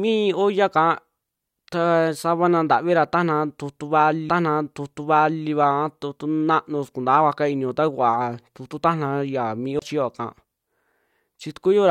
mi olla ka ta sava naa ntavira tajana tu'tu valiva a tu'tu nanu su kuntaa kuakua inioo ta kuvaa tu'tu tajana ya mi chiyo vakaa, chi tuku yu'ura